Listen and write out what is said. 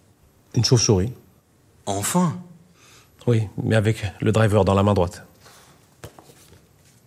Une chauve-souris. Enfin Oui, mais avec le driver dans la main droite.